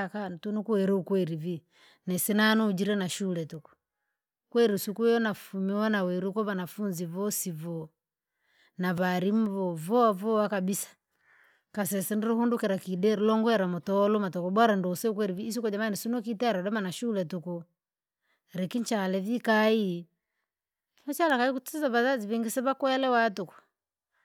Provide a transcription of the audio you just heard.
ntunu kweru kweri vii, nisina anujire na shule tuku, kweri siku iyo nofumiwona werwi kuvanafunzi vosi voo. Navalimu vo voa voa kabisa, kasese ndru kundukila kidera longwera motoluma tukubwera ndusi ukweri vii isiko jamani sinukitera doma na shule tuku, lakini nchalevika kayi, musiela ngaikutiza vazazi vingi sivakwelewa tuku.